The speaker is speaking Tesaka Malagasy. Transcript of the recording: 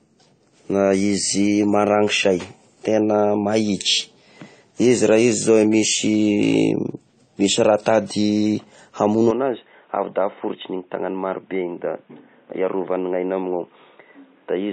Dia izy maraninsay, tena maitry, izy raha izy zao e misy raha tady amono anazy avy da aforotriny gne tagnany marobe igny da arovany gny ainy amignao, da